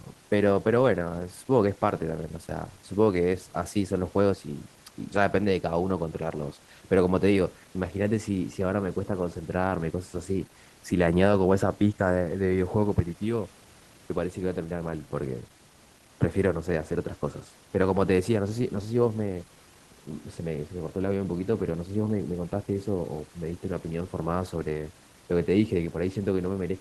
pero, pero bueno, supongo que es parte también, o sea, supongo que es así son los juegos y, y ya depende de cada uno controlarlos. Pero como te digo, imagínate si, si ahora me cuesta concentrarme, cosas así, si le añado como esa pizca de, de videojuego competitivo, me parece que va a terminar mal, porque prefiero, no sé, hacer otras cosas. Pero como te decía, no sé si, no sé si vos me, mm, se me, se me cortó el audio un poquito, pero no sé si vos me, me contaste eso o me diste una opinión formada sobre lo que te dije, de que por ahí siento que no me merezco